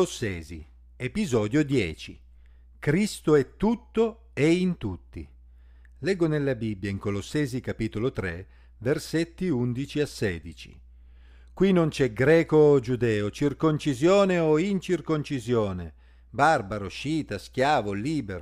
Colossesi, episodio 10. Cristo è tutto e in tutti. Leggo nella Bibbia in Colossesi capitolo 3, versetti 11 a 16. Qui non c'è greco o giudeo, circoncisione o incirconcisione, barbaro, scita, schiavo, libero,